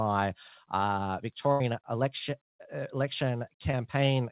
my uh, Victorian election uh, election campaign